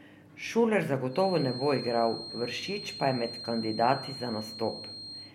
Šuler zagotovo ne bo igral, Vršič pa je med kandidati za nastop.